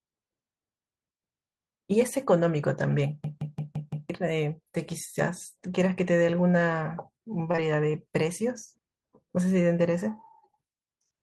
Y es económico también. ir, eh, te quizás quieras que te dé alguna variedad de precios. No sé si te interesa.